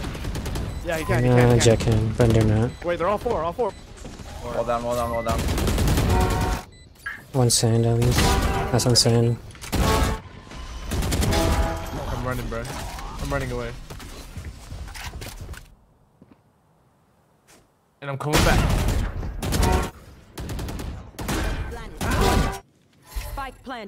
Yeah, he can. He can, he uh, can. Jack can. Bender not. Wait, they're all four. All four. four. on, down. on, down. on. down. One sand at least. That's one sand. I'm running, bro. I'm running away. And I'm coming back.